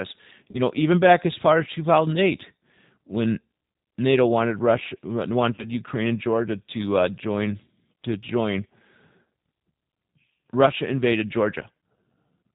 You know even back as far as 2008 when NATO wanted Russia wanted Ukraine and Georgia to uh, join to join Russia invaded Georgia.